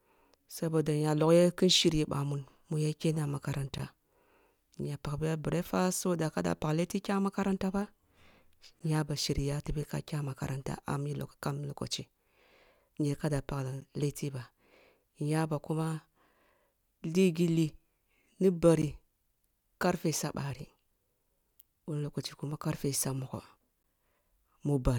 sabode inya loghe kin shiryi bamun muye kena makaranta nnya pak bbiya breaskfast so thatkada pakk letti kya makaranta ba inya ba shiryi ya tebeh ka kya makarana a mi kam lokaci nyar ka da pak letti ba, nyaba kuma li gili ni bari karfe sa mogoh mu bari